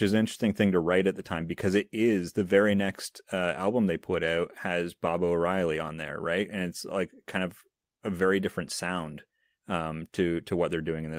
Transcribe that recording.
is an interesting thing to write at the time because it is the very next uh, album they put out has Baba O'Riley on there, right? And it's like kind of a very different sound um, to to what they're doing in